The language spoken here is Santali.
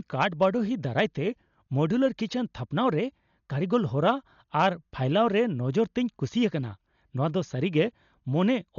ᱠᱟᱴᱼᱵᱟᱰᱳᱦᱤ ᱫᱟᱨᱟᱭ ᱛᱮ ᱢᱳᱰᱤᱭᱩᱞᱟᱨ ᱠᱤᱪᱮᱱ ᱛᱷᱟᱯᱱᱟᱣᱨᱮ ᱠᱟᱹᱨᱤᱜᱚᱞᱚᱱ ᱦᱚᱨᱟ ᱟᱨ ᱯᱷᱟᱭᱞᱟᱣ ᱨᱮ ᱱᱚᱡᱚᱨ ᱛᱮᱧ ᱠᱩᱥᱤ ᱟᱠᱟᱱᱟ ᱾ ᱱᱚᱶᱟ ᱫᱚ ᱥᱟᱹᱨᱤᱜᱮ ᱢᱚᱱᱮ